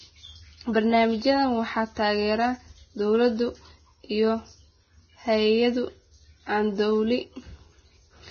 Barnaamijyadan waxaa taageera dowladdu iyo hay’ado